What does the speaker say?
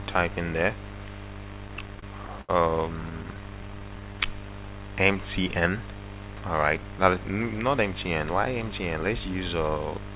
to type in there um, MTN all right not, not MTN why MTN let's use uh,